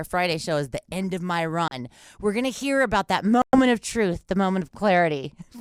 Friday show is the end of my run. We're going to hear about that moment of truth, the moment of clarity